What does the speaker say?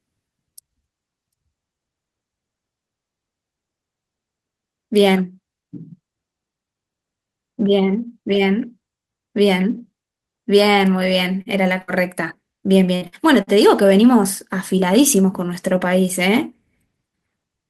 Bien, bien, bien, bien, bien, muy bien, era la correcta. Bien, bien. Bueno, te digo que venimos afiladísimos con nuestro país, ¿eh?